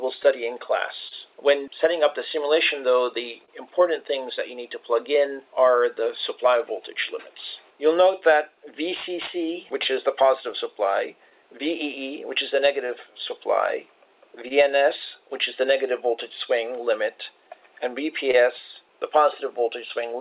will study in class. When setting up the simulation though, the important things that you need to plug in are the supply voltage limits. You'll note that VCC, which is the positive supply, VEE, which is the negative supply, VNS, which is the negative voltage swing limit, and VPS, the positive voltage swing